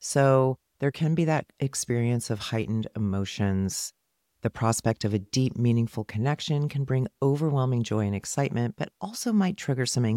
So there can be that experience of heightened emotions. The prospect of a deep, meaningful connection can bring overwhelming joy and excitement, but also might trigger some